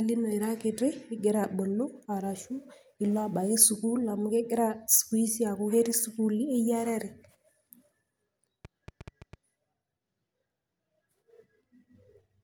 ino ira kiti ingira abulu arashu ila abaiki sukuul. amu kegira sikuisi ketii isukuuli eyierare.